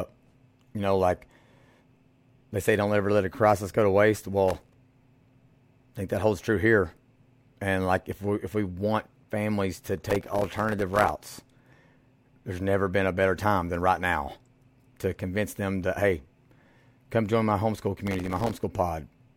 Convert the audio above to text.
You know, like they say, don't ever let a crisis go to waste. Well, I think that holds true here. And like if we if we want families to take alternative routes, there's never been a better time than right now to convince them that, hey, come join my homeschool community, my homeschool pod.